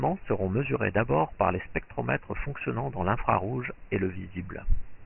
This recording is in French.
seront mesurés d'abord par les spectromètres fonctionnant dans l'infrarouge et le visible.